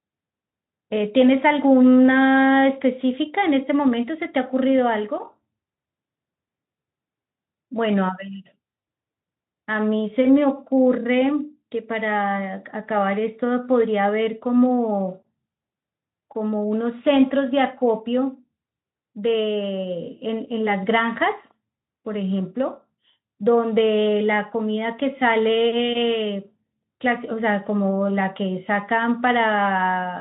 Eh, ¿tienes alguna específica en este momento? ¿Se te ha ocurrido algo? Bueno, a ver, a mí se me ocurre que para acabar esto podría haber como, como unos centros de acopio de, en, en las granjas, por ejemplo, donde la comida que sale, clase- o sea, como la que sacan para